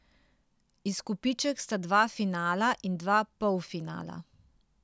Izkupiček sta dva finala in dva polfinala.